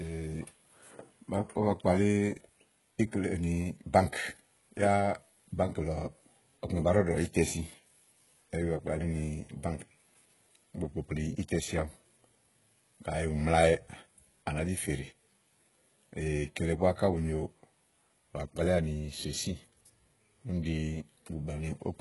ówó ba kpalí íkle ni bàánk yáá bàánk lɔ ɔku ma bàá ɖɔ́ɖɔ̀ ítɛ si ɛɖi ba kpalí ni bàánk bo kpòkpli ítɛ si aɖu. kayi ù mlawɛ, à nàá zifè ɖè kele búá ká bù nyo, ba kpalíà ní uni ɖi bù bàni